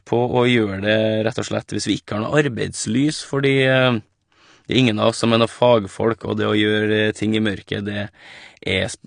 på å gjøre det, rett og slett, hvis vi ikke har noe arbeidslys, fordi det er ingen av oss som er noe fagfolk, og det å gjøre ting i mørke, det er sp